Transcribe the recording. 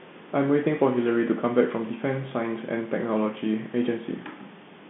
I'm waiting For Hillery to Come Back from Defence Science and Technology Agency